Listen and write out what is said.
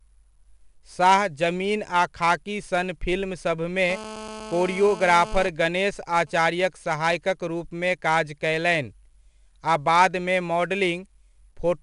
शाह 'जमीन' आ 'खाकी' सन फिल्मसभमे कोरियोग्राफर गणेश आचार्यक सहायकक रूपमे काज कयलनि आ बादमे मॉडलिंग, फोटो